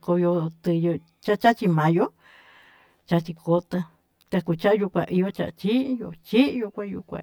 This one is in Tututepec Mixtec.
mayo chachikot+ takucha'an io cha'an chiyo chiyo kue yukua